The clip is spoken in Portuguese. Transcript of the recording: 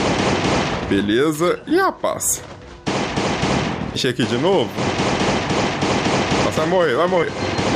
Beleza. E a paz? Deixa encher aqui de novo. Nossa, vai morrer, vai morrer.